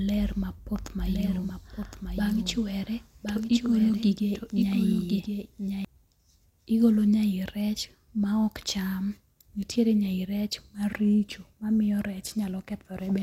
maler mapoth mayom. Bang' chwere to igolo gige nya iye. Igolo nya yi rech ma ok cham. Nitiere nya yi rech maricho. Mamiyo rech nyalo kethore